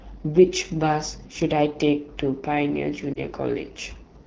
Which Bus should I Take to Pioneer Junior College